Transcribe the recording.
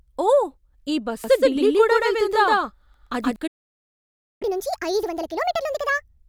ఓ! ఈ బస్సు ఢిల్లీ కూడా వెళ్తుందా? అదిక్కడి నుంచీ ఐదొందల కిలోమీటర్లు ఉంది కదా?